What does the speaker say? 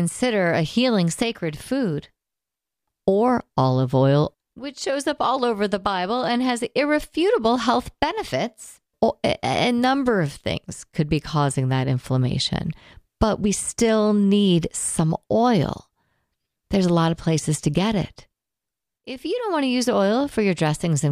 consider a healing sacred food, or olive oil, which shows up all over the Bible and has irrefutable health benefits. A number of things could be causing that inflammation, but we still need some oil. There's a lot of places to get it. If you don't want to use oil for your dressings and